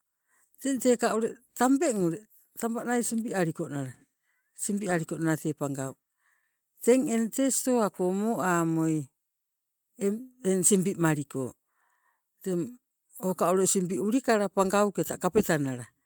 teng teka ule tambeng taba nai simbi alikonala, simbi alikonala tee pangau. Teng eng tee stowa ko moamoi eng simbi maliko, teng oka simbi ule ulikala pangauketa kapetanala.